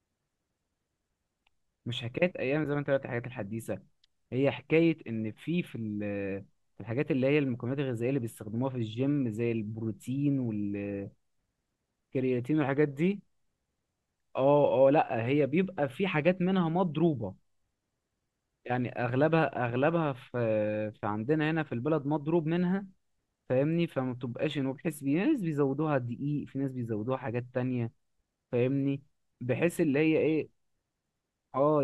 مش حكايه ايام زي ما انت قلت الحاجات الحديثه هي حكايه ان في في ال- في الحاجات اللي هي المكملات الغذائيه اللي بيستخدموها في الجيم زي البروتين والكرياتين والحاجات دي اه اه لا هي بيبقى في حاجات منها مضروبه يعني اغلبها اغلبها في في عندنا هنا في البلد مضروب منها فاهمني فما بتبقاش انه بحيث في ناس بيزودوها دقيق في ناس بيزودوها حاجات تانية فاهمني بحيث اللي هي ايه اه